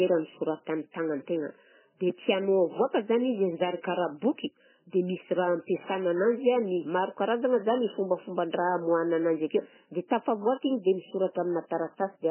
nosoratan'ny tagnan-tegna, dia tianao avoaka zany izy hanzary karaha boky dia misy raha ampiasana ananzy a mi- maro karazagna zany fombafomban-draha amoahana ananjy akeo dia tafavoaka igny dia misoratra aminà taratasy dia